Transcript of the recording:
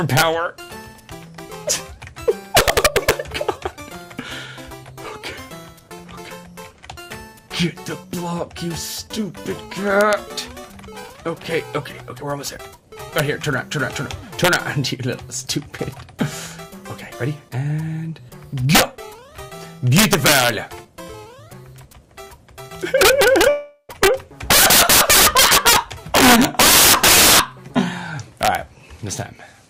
superpower. oh my god. Okay. Okay. Get the block, you stupid cat. Okay, okay, okay, we're almost there. Right here, turn around, turn around, turn around. Turn around, you little stupid. okay, ready? And go! Beautiful! Alright, this time.